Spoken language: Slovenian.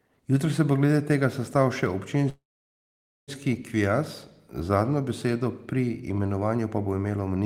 Jutri se bo glede tega sestal še občinski kviaz, zadnjo besedo pri imenovanju pa bo imelo